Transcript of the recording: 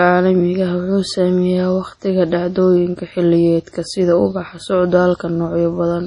caalamiga ah wuxuu saameeyaa waqtiga dhacdooyinka xilliyeedka, sida ubaxa iyo socdaalka, noocyo badan.